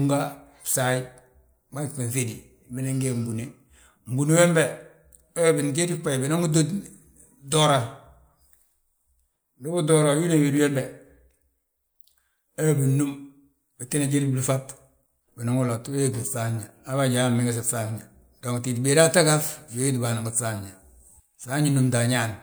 bsaayi, gmaag binŧédi bnan wi yaa mbúne, mbúni wembe we tinjédi bbayi binan wi to toora. Ndi bitoora wina wédi wembe, wee binúm binan jédi blúfat, binan wi lot wee gí fŧ&fñe. Habe ajaa mmegesi fŧafñe, dong titi béedaa tta gaŧ biwéeti bâan ngi fŧafñe, fŧafñi númta añaan.